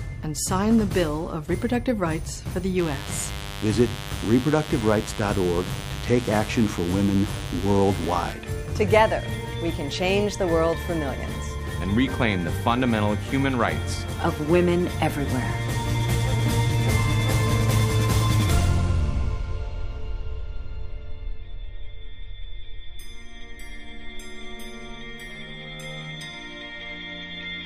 and sign the Bill of Reproductive Rights for the U.S. Visit reproductiverights.org to take action for women worldwide. Together, we can change the world for millions and reclaim the fundamental human rights of women everywhere.